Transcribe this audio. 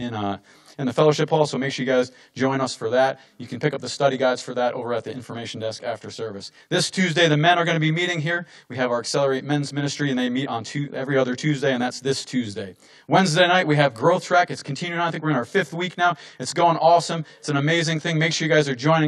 in, uh, in the fellowship hall. So make sure you guys join us for that. You can pick up the study guides for that over at the information desk after service. This Tuesday, the men are going to be meeting here. We have our Accelerate Men's Ministry, and they meet on two, every other Tuesday, and that's this Tuesday. Wednesday night, we have Growth Track. It's continuing on. I think we're in our fifth week now. It's going awesome. It's an amazing thing. Make sure you guys are joining